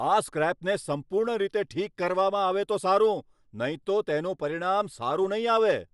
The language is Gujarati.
આ સ્ક્રેપને સંપૂર્ણ રીતે ઠીક કરવામાં આવે તો સારું, નહીં તો તેનું પરિણામ સારું નહીં આવે!